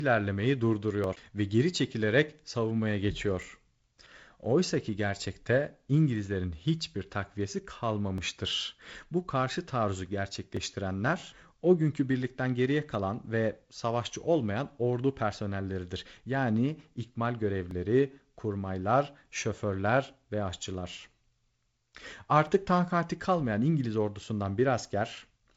ilerlemeyi durduruyor ve geri çekilerek savunmaya geçiyor. Oysa ki gerçekte İngilizlerin hiçbir takviyesi kalmamıştır. Bu karşı taarruzu gerçekleştirenler o günkü birlikten geriye kalan ve savaşçı olmayan ordu personelleridir. Yani ikmal görevleri, kurmaylar, şoförler ve aşçılar. Artık tankati kalmayan İngiliz ordusundan bir asker